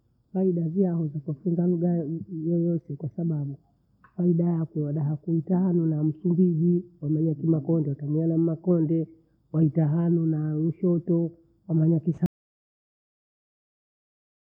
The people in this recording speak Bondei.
faida zihao kuteshinda lugha ye- indewekwa kwasababu. Faida yakwe wadaha kuitaa hanu na mkimbiji endelea kimakonde, utagea na mmakonde. Waitahanu naa mshoto, kwamanya kisambaa